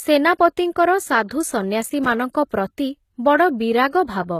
ସେନାପତିଙ୍କର ସାଧୁ ସନ୍ନ୍ୟାସୀମାନଙ୍କ ପ୍ରତି ବଡ଼ ବିରାଗ ଭାବ ।